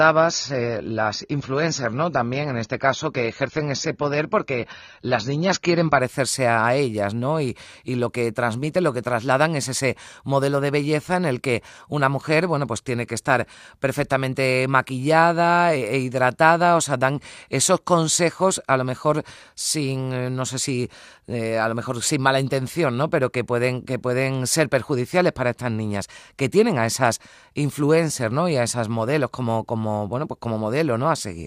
apuntabas, eh, las influencers, ¿no? También en este caso, que ejercen ese poder porque las niñas quieren parecerse a ellas, ¿no? Y, lo que transmiten, lo que trasladan es ese modelo de belleza en el que una mujer, bueno, pues tiene que estar perfectamente maquillada e, e hidratada, o sea, dan esos consejos, a lo mejor sin, eh, no sé si eh, a lo mejor sin mala intención, ¿no? Pero que pueden, que pueden ser perjudiciales para estas niñas, que tienen a esas influencias ¿no? Y a esas modelos como, como, bueno, pues como modelo, ¿no? A seguir.